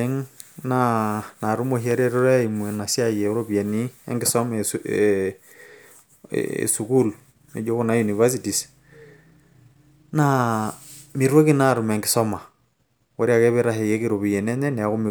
naa natum oshi eretoto, enkusuma esukuul, naijo kuna universities naa mitoki naa atum enkisuma, ore ake pee eitasheyieki iropiyiani enye naa